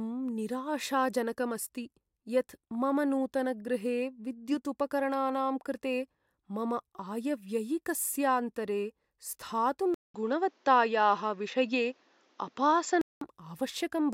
निराशाजनकम् अस्ति यत् मम नूतनगृहे विद्युदुपकरणानां कृते मम आयव्ययिकस्यान्तरे स्थातुं गुणवत्तायाः विषये अपासनं आवश्यकं